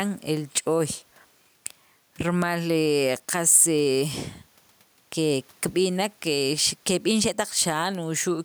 el ch'ooy rimal he qas he ke kb'inek, ke keb'in xe' taq xan wuxu'